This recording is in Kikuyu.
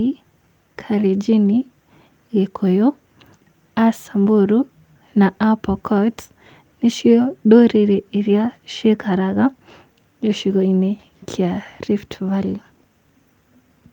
Karenjini, Gĩkũyũ, Asamburu, Apokot nĩcio ndũrĩrĩ iria cikaraga gĩcigo-inĩ kĩa Rift Valley.